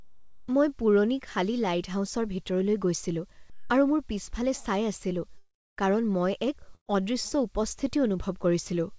মই পুৰণি খালী লাইটহাউচৰ ভিতৰলৈ গৈছিলো আৰু মোৰ পিছফালে চাই আছিলো কাৰণ মই এক অদৃশ্য উপস্থিতি অনুভৱ কৰিছিলো।